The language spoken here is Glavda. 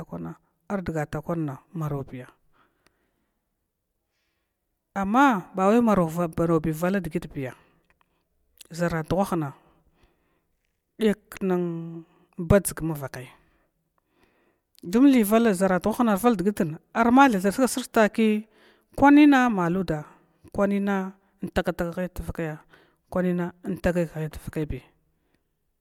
ardgatakwanna marobi, amma bawai marobi vala dgitbiya ʒara dugharna dek nnbadʒg mavakay dun li vala ʒaradughahna ar vala dgitn armathai srga srg taki kwanina malud kwanina ntagatagkhai tvakaibi kwanina intagai khaidu akaibiya